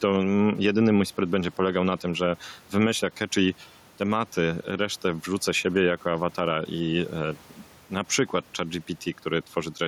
to mm, jedyny mój spryt będzie polegał na tym, że wymyślę catchy tematy, resztę wrzucę siebie jako awatara i e, na przykład ChatGPT, który tworzy